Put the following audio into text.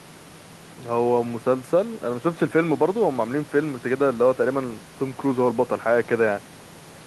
هو مسلسل انا ما شفتش الفيلم برضو هم عاملين فيلم كده اللي هو تقريبا توم كروز هو البطل حاجة كده يعني